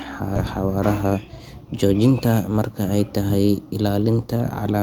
jojinta marka aytahay ilalinta